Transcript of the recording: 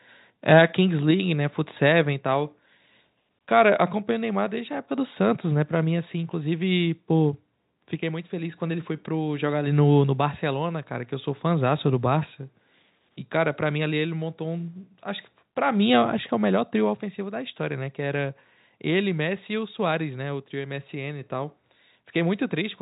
É a Kings League, né? Foot Seven e tal. Cara, acompanho o Neymar desde a época do Santos, né? Pra mim, assim, inclusive, pô, fiquei muito feliz quando ele foi pro jogar ali no, no Barcelona, cara, que eu sou fãzaço do Barça. E, cara, pra mim ali ele montou um. Acho que, pra mim, eu acho que é o melhor trio ofensivo da história, né? Que era ele, Messi e o Suárez, né? O trio MSN e tal. Fiquei muito triste